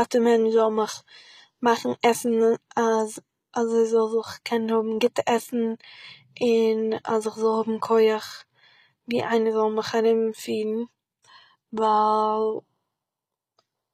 מענטש זאל מיך מאכן עסן אז- אז איך זאל קענען האבן גוטע עסן און, אז איך זאל האבן כח, ווי, איינער זאל מיך ארומפירן, ווייל